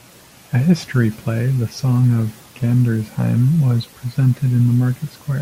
A history play, "The Song of Gandersheim," was presented in the market square.